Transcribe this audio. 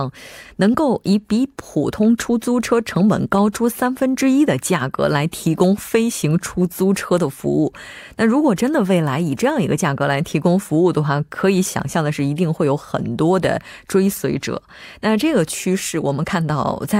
望能够以比普通出租车成本高出三分之一的价格来提供飞行出租车的服务。那如果真的未来以这样一个价格来提供服务的话，可以想象的是一定会有很多的追随者。那这个趋势，我们看到在